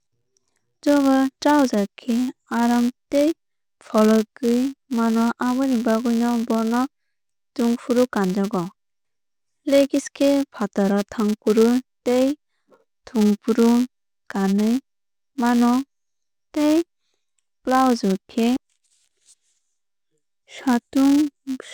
Jogger trouser khe aaram tei fologwui mano aboni bagwui no bono thwngfru kanjago. Leggings khe fataro thangfru tei thwngfru kanwui mano tei palazzo khe satung